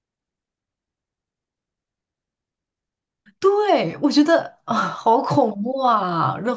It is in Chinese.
对，我觉得啊，好恐怖啊，这